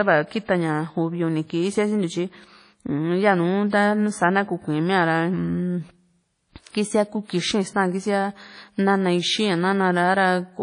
tava kita ña uvi unu kii síasintiu tyi u-m yanu tasa na kukui miara kísia kú kixi istá kísia nana ixí´a nana ra ha´ra kò´o